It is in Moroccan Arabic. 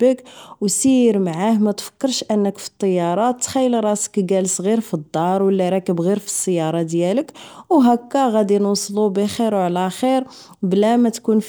وصير معاه ما تفكرش انك فالطيارة تخيل راسك كالس غير فالدار و لا راكب فالسيارة ديالك و هكا غادي نوصلو بخير و على خير لا ماتكون